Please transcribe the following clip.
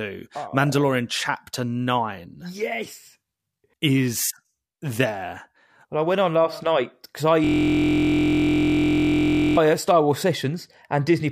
two, oh. Mandalorian chapter nine. Yes, is there. Well, I went on last night because I via Star Wars Sessions and Disney